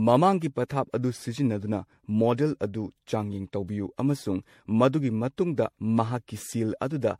ꯃꯍꯥꯛꯀꯤ ꯄꯊꯥꯞ ꯑꯗꯨ ꯁꯤꯖꯤꯟꯅꯗꯨꯅ ꯃꯣꯗꯦꯜ ꯑꯗꯨ ꯆꯥꯡꯌꯦꯡ ꯇꯧꯕꯤꯎ ꯑꯃꯁꯨꯡ ꯃꯗꯨꯒꯤ ꯃꯇꯨꯡꯗ ꯅꯍꯥꯛꯀꯤ ꯁꯤꯜ ꯑꯗꯨꯗ